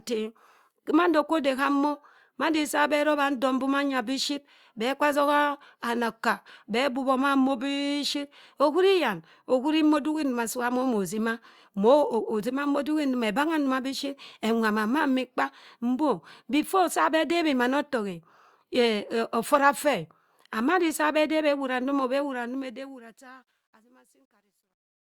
ntem. mando kwo ode hammok, madi sa beh robha andong bo manya biiships beh kwa toha ana-oka beh buwa maa mmok biiship. ohuriyan? Ohuri mmok duhi nzoma si iwa mo eno zima. mo sima mmok duhi nsoma, ebangha ndoma biship enwa mann ma amikpa. mbo, before sa bhe debhi mina etok e. ofora ffe e. And madi sa beh debhi ewura ndoma. obeh ewura ndoma ede ewura cha asima asii nkarisuwa e.